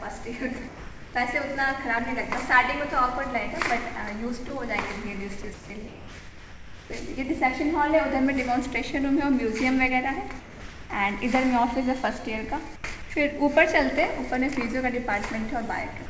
first year वैसे उतना ख़राब नहीं लगता स्टार्टिंग में तो ऑफर्ड लगेगा बट यूज टू हो जाएंगे धीरे धीरे उस चीज़ के लिए तो ये डिसेक्शन हॉल है उधर में डिमॉन्स्ट्रेशन रूम है और म्यूज़ियम वगैरह है एंड इधर में ऑफिस है फर्स्ट ईयर का फिर ऊपर चलते हैं ऊपर में फिजियो का डिपार्टमेंट है और बायो